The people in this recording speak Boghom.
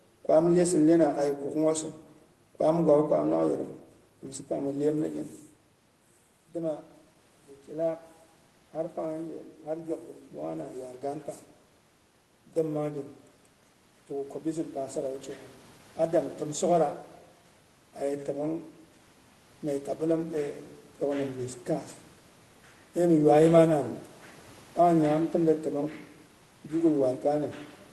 ku am lyesin lyena aye kuk'gh nghosin ko am gwawu ko am lak yerong, nimsa pang mi lyem migin dima gyeki laak, har pang yinghe har gyoknyin tullungha nan war gaan pang, dimma mangnyin. kigu ko bizin pasarawu kgang, a dang mi təm tsokgera aye təmong mye tabilem pyok nim gwisi kaa, emi yuai yima nan, pang nya am təmdetemong bigul waad ghaane